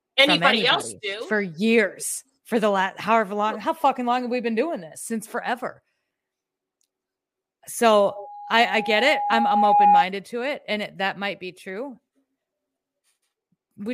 anybody, else do for years for the last however long how fucking long have we been doing this since forever so i i get it i'm i'm open-minded to it and it, that might be true we